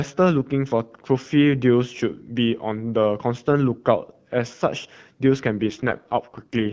investor looking for trophy deals should be on the constant lookout as such deals can be snapped up quickly